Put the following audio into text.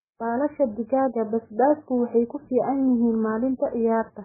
baalasha digaaga basbaasku waxay ku fiican yihiin maalinta ciyaarta.